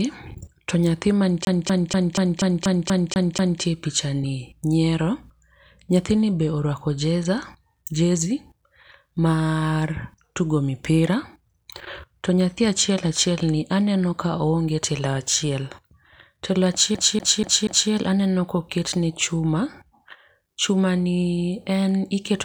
to nyathi mantie e picha ni nyiero, nyathini be oruako jesa jesi mar tugo mpira. To nyathi achiel achielni aneno ka oonge tielo achiel, tielo achiel aneno ka oketne chuma. Chumani iketoga